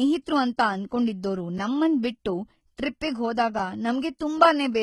ಸ್ನೇಹಿತ್ರು ಅಂತ ಅನ್ಕೊಂಡಿದ್ದೋರು ನಮ್ಮನ್ ಬಿಟ್ಟು ಟ್ರಿಪ್ಪಿಗ್ ಹೋದಾಗ ನಮ್ಗ್ ತುಂಬಾನೇ